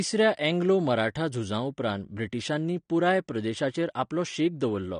तिसऱ्या अँग्लो मराठा झुजा उपरांत ब्रिटीशांनी पुराय प्रदेशाचेर आपलो शेक दवरलो.